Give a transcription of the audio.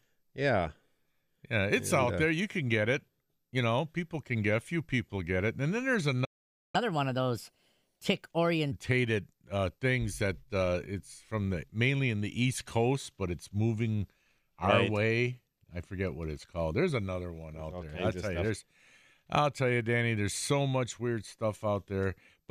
yeah, yeah. It's and, out uh, there. You can get it. You know, people can get. A few people get it. And then there's another one of those tick orientated uh, things that uh, it's from the mainly in the East Coast, but it's moving our right. way. I forget what it's called. There's another one out okay, there. I'll tell you, there's, I'll tell you, Danny, there's so much weird stuff out there.